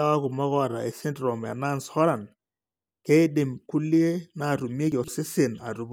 kumok oata esindirom eNance Horan, keidim kulie naatumieki osesen aatupuku.